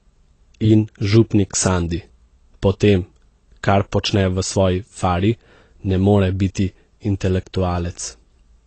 In župnik Sandi, po tem, kar počne v svoji fari, ne more biti intelektualec.